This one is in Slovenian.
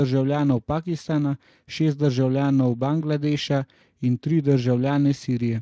državljanov Pakistana, šest državljanov Bangladeša in tri državljane Sirije.